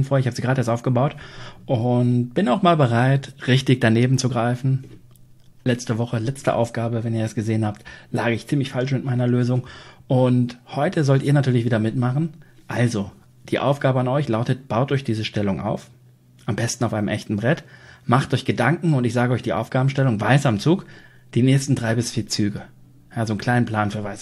vorher. Ich habe sie gerade erst aufgebaut und bin auch mal bereit, richtig daneben zu greifen. Letzte Woche, letzte Aufgabe, wenn ihr es gesehen habt, lag ich ziemlich falsch mit meiner Lösung. Und heute sollt ihr natürlich wieder mitmachen. Also, die Aufgabe an euch lautet, baut euch diese Stellung auf. Am besten auf einem echten Brett. Macht euch Gedanken und ich sage euch die Aufgabenstellung weiß am Zug die nächsten drei bis vier Züge ja, so einen kleinen Plan für weiß